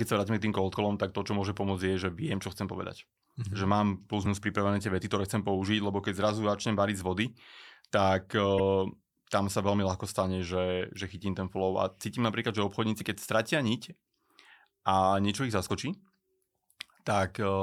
keď sa vrátime k tým cold callom, tak to, čo môže pomôcť, je, že viem, čo chcem povedať. Mm-hmm. Že mám plus minus pripravené tie vety, ktoré chcem použiť, lebo keď zrazu začnem variť z vody, tak uh, tam sa veľmi ľahko stane, že, že chytím ten flow. A cítim napríklad, že obchodníci, keď stratia niť a niečo ich zaskočí, tak uh,